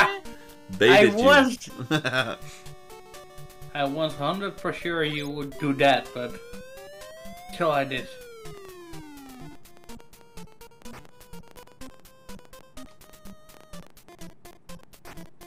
Baited I was. I was hundred for sure you would do that, but till I did.